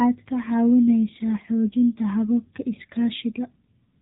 ka caawinaysaa xoojinta hababka iskaashiga.